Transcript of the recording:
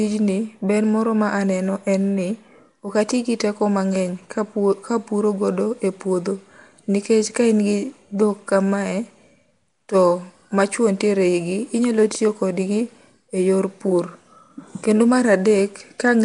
tijni ber moro ma aneno en ni ok ati gi teko mangény, ka ka puro godo e puodho. Nikech ka in gi dhok kamae, to ma chwo nitiere e i gi, to inyalo tiyo kodgi e yor pur. Kendo mar adek, ka